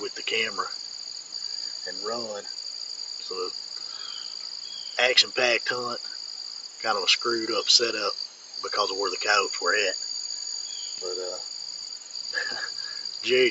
with the camera and run. So action-packed hunt, kind of a screwed up setup because of where the coyotes were at. But uh, Jerry